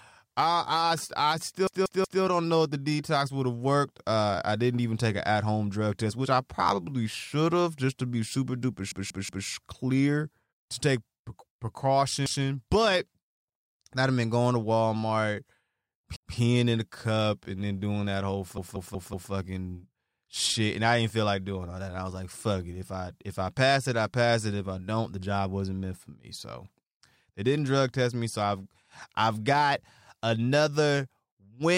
I, I, I still don't know if the detox would have worked. Uh, I didn't even take an at home drug test, which I probably should have just to be super duper sh- clear to take precaution. But that'd have been going to Walmart, peeing in a cup, and then doing that whole fucking shit. And I didn't feel like doing all that. And I was like, fuck it. If I if I pass it, I pass it. If I don't, the job wasn't meant for me. So they didn't drug test me. So I've I've got another